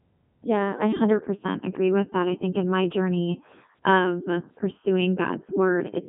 Yeah, I 100% agree with that. I think in my journey of pursuing God's word, it